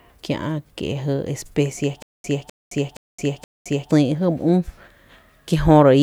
kiä’ kie’ jy especie, sÿÿ jy my üü kie jö re